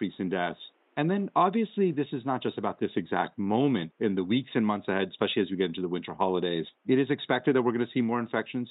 increase in deaths. And then obviously, this is not just about this exact moment in the weeks and months ahead, especially as we get into the winter holidays. It is expected that we're going to see more infections